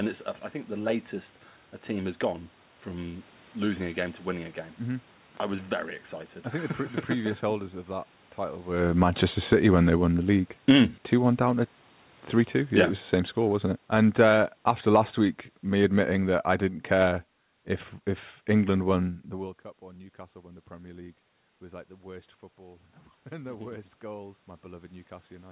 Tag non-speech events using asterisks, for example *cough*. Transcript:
And it's, I think, the latest a team has gone from losing a game to winning a game. Mm-hmm. I was very excited. I think the, pre- the previous *laughs* holders of that title were Manchester City when they won the league. Mm. 2 1 down to 3 2. Yeah, yeah, It was the same score, wasn't it? And uh, after last week, me admitting that I didn't care if if England won the World Cup or Newcastle won the Premier League with like the worst football *laughs* and the, and the worst *laughs* goals, my beloved Newcastle United